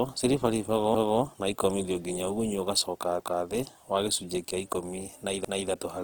cĩrĩbarĩbagwo na ĩkomĩthĩo ngĩnya ũgũnyũ ũgacoka thĩ wa gĩcũnjĩ kĩa ĩkũmĩ na ĩthatũ harĩ